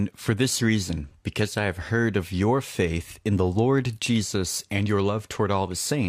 For this reason, because I have heard of your faith in the Lord Jesus and your love toward all the saints,